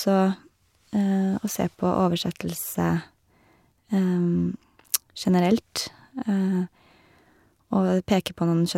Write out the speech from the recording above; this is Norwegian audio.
og se på oversettelse generelt og e peker på noen